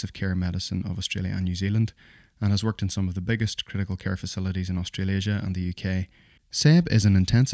Care Medicine of Australia and New Zealand, and has worked in some of the biggest critical care facilities in Australasia and the UK. Seb is an intensive